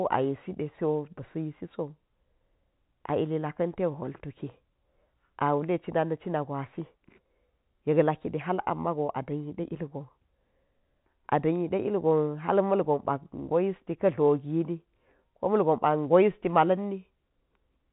ayiside so ba sa yisisow a ililakan ten hwol tuki a wule cina na̱ cina gwasi yek wai de hal amago a din yide ilgon, adinyide ilgan hal ma̱l gon ɓa̱ go yisti ka̱ dho gini ko malgon ba go histi malan ni